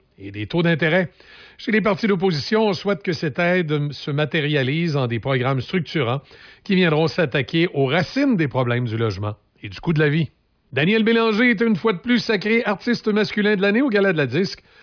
et des taux d'intérêt. Chez les partis d'opposition, on souhaite que cette aide se matérialise en des programmes structurants qui viendront s'attaquer aux racines des problèmes du logement et du coût de la vie. Daniel Bélanger est une fois de plus sacré artiste masculin de l'année au Gala de la Disque.